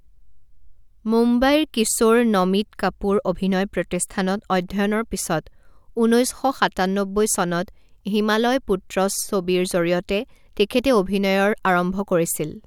মুম্বাইৰ কিশোৰ নমিত কাপুৰ অভিনয় প্ৰতিষ্ঠানত অধ্যয়নৰ পিছত ঊনৈছ শ সাতান্নব্বৈ চনত হিমালয় পুত্ৰসছবিৰ জৰিয়তে তেখেতে অভিনয়ৰ আৰম্ভ কৰিছিল।